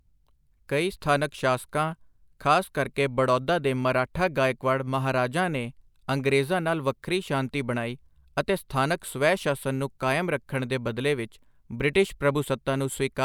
ਕਈ ਸਥਾਨਕ ਸ਼ਾਸਕਾਂ, ਖ਼ਾਸ ਕਰਕੇ ਬੜੌਦਾ ਦੇ ਮਰਾਠਾ ਗਾਇਕਵਾੜ ਮਹਾਰਾਜਾਂ ਨੇ ਅੰਗਰੇਜ਼ਾਂ ਨਾਲ ਵੱਖਰੀ ਸ਼ਾਂਤੀ ਬਣਾਈ ਅਤੇ ਸਥਾਨਕ ਸਵੈ ਸ਼ਾਸਨ ਨੂੰ ਕਾਇਮ ਰੱਖਣ ਦੇ ਬਦਲੇ ਵਿੱਚ ਬ੍ਰਿਟਿਸ਼ ਪ੍ਰਭੂਸੱਤਾ ਨੂੰ ਸਵੀਕਾਰ